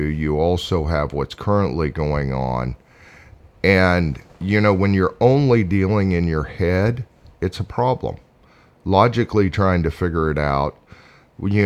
you also have what's currently going on. And, you know, when you're only dealing in your head, it's a problem. Logically trying to figure it out, you